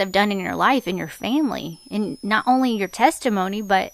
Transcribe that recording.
I've done in your life in your family, and not only your testimony, but